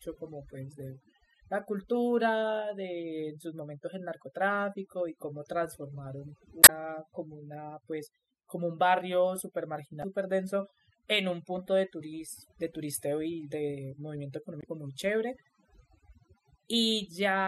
mucho como pues de la cultura, de en sus momentos el narcotráfico y cómo transformaron una comuna, pues como un barrio súper marginal súper denso en un punto de turis, de turisteo y de movimiento económico muy chévere. Y